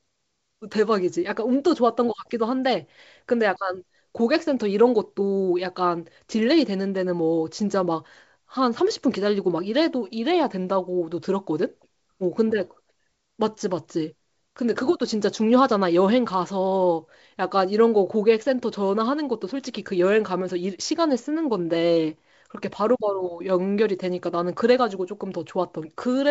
오, 대박이지. 약간 운도 좋았던 것 같기도 한데 근데 약간 고객센터 이런 것도 약간 딜레이 되는 데는 뭐 진짜 막 한 30분 기다리고 막 이래도 이래야 된다고도 들었거든. 어, 근데 맞지, 맞지. 근데 어, 그것도 진짜 중요하잖아. 여행 가서 약간 이런 거 고객센터 전화하는 것도 솔직히 그 여행 가면서 일, 시간을 쓰는 건데 그렇게 바로바로 연결이 되니까 나는 그래가지고 조금 더 좋았던, 그래서